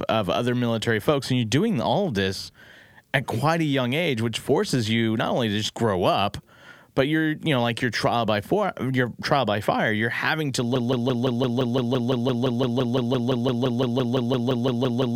of other military folks, and you're doing all of this at quite a young age, which forces you not only to just grow up, but you're, you know, like your trial by fire, your trial by fire, you're having to learn life